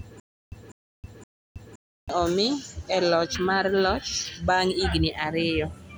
omi e loch mar loch bang' higni ariyo.